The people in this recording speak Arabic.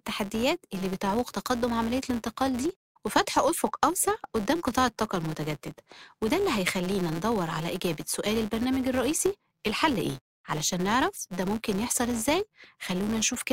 التحديات اللي بتعوق تقدم عملية الانتقال دي وفتح أفق أوسع قدام قطاع الطاقة المتجددة وده اللي هيخلينا ندور على إجابة سؤال البرنامج الرئيسي الحل إيه؟ علشان نعرف ده ممكن يحصل إزاي خلونا نشوف